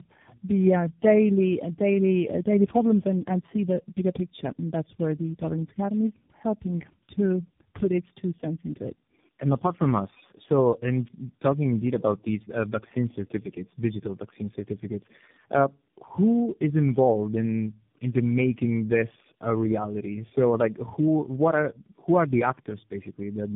the uh, daily uh, daily uh, daily problems and and see the bigger picture. And that's where the Governance Academy is helping to put its two cents into it. And apart from us, so and talking indeed about these uh, vaccine certificates, digital vaccine certificates, uh, who is involved in into making this a reality? So, like, who, what are, who are the actors basically that